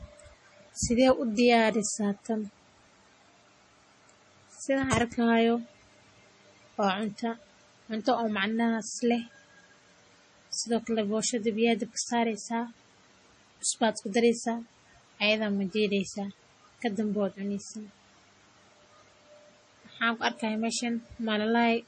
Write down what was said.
Sidee udiyarisaa tan sidaan arki haayo waa cunto oo macnahaas leh boshada biya ayaa kudareysa kadib waa majireysa waxaan arki haaya kaluun ayada